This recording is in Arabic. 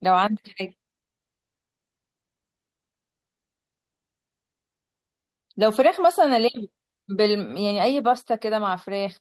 لو عندك حاجة لو فراخ مثلا أنا ليه بال... يعني أي باستا كده مع فراخ